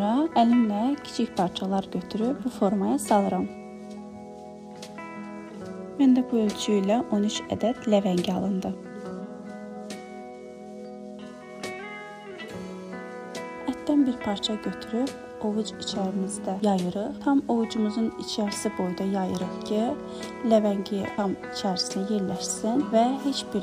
əlimlə kiçik parçalar götürüb bu formaya salıram. Məndə bu ölçü ilə 13 ədəd ləvəngi alındı. Ətdən bir parça götürüb ovuc içərimizdə yayırıq. Tam ovucumuzun içərisi boyda yayırıq ki, ləvəngi tam içərisinə yerləşsin və heç bir